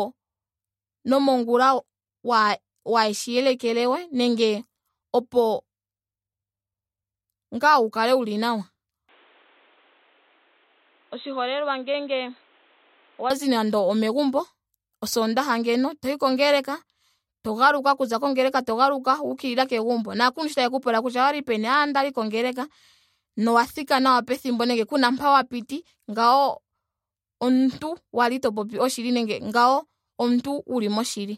nomongula waa- waashi yelekele we nenge opo ngaa wu kale wuli nawa. Oshiholelwa ngele owa zi nando omegumbo osondaaha ngeno. toyi kongeleka. to galuka. to zi kongeleka to galuka wuukilila kegumbo. Naakuluntu sho tayeku pula kutya owali peni. ayee ondali kongeleka. nowa thika nawa pethimbo nenge kuna mpa wa piti. ngawo omuntu wali to popi oshili nenge ngawo omuntu wuli moshili.